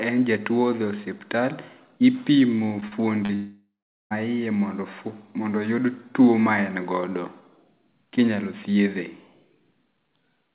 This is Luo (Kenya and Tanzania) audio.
en ni jatuo odhi e osiptal, ipimo fuonde maiye mondo fuo mondo oyud tuo ma en godo, kinyalo thiedhe.